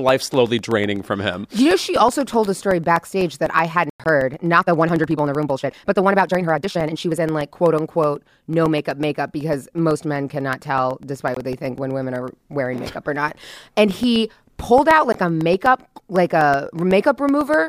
life slowly draining from him. You know, she also told a story backstage that I hadn't heard, not the 100 people in the room bullshit, but the one about during her audition, and she was in like quote unquote no makeup makeup because most men cannot tell, despite what they think, when women are wearing makeup or not. And he pulled out like a makeup like a makeup remover